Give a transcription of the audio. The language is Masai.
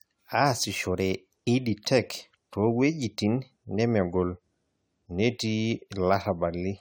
Aasidhore Ed Tech toowuejitin nemegol, netiii ilarrabali.